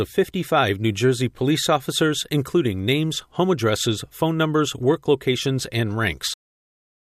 of 55 New Jersey police officers, including names, home addresses, phone numbers, work locations, and ranks.